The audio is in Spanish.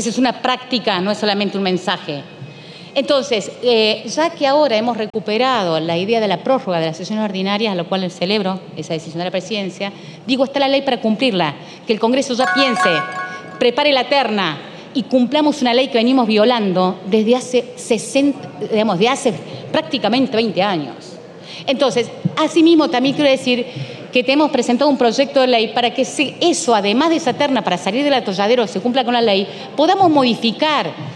Esa es una práctica, no es solamente un mensaje. Entonces, eh, ya que ahora hemos recuperado la idea de la prórroga de las sesiones ordinarias, a lo cual celebro esa decisión de la presidencia, digo, está la ley para cumplirla, que el Congreso ya piense prepare la terna y cumplamos una ley que venimos violando desde hace, hace prácticamente 20 años. Entonces, asimismo también quiero decir que te hemos presentado un proyecto de ley para que eso, además de esa terna para salir del atolladero, se cumpla con la ley, podamos modificar